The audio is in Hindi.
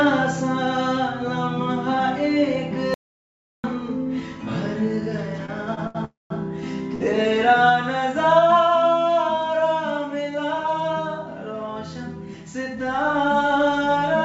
सा एक भर गया तेरा नजारा मिला रोशन सितारा